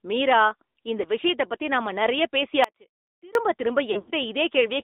மீரா! இந்த விஷயத்தை பத்தி நாம நிறைய பேசியாச்சு. திரும்பத் திரும்ப என்கிட்ட இதே கேள்விய